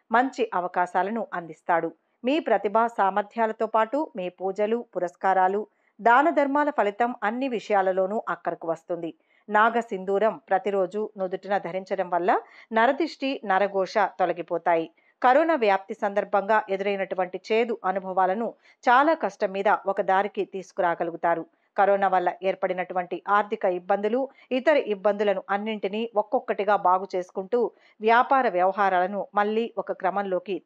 మంచి అవకాశాలను అందిస్తాడు మీ ప్రతిభా సామర్థ్యాలతో పాటు మీ పూజలు పురస్కారాలు దాన ధర్మాల ఫలితం అన్ని విషయాలలోనూ అక్కడకు వస్తుంది నాగ సింధూరం ప్రతిరోజు నుదుటిన ధరించడం వల్ల నరదిష్టి నరఘోష తొలగిపోతాయి కరోనా వ్యాప్తి సందర్భంగా ఎదురైనటువంటి చేదు అనుభవాలను చాలా కష్టం మీద ఒక దారికి తీసుకురాగలుగుతారు కరోనా వల్ల ఏర్పడినటువంటి ఆర్థిక ఇబ్బందులు ఇతర ఇబ్బందులను అన్నింటినీ ఒక్కొక్కటిగా బాగు చేసుకుంటూ వ్యాపార వ్యవహారాలను మళ్ళీ ఒక క్రమంలోకి